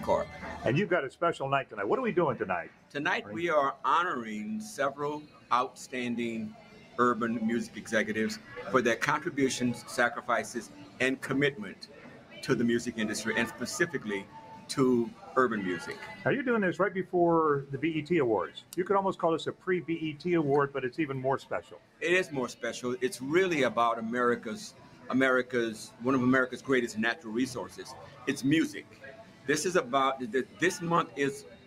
Corp. And you've got a special night tonight. What are we doing tonight? Tonight we are honoring several outstanding urban music executives for their contributions, sacrifices, and commitment to the music industry and specifically to urban music. Now you're doing this right before the BET Awards. You could almost call this a pre-BET award, but it's even more special. It is more special. It's really about America's America's one of America's greatest natural resources. It's music. This is about this month is Black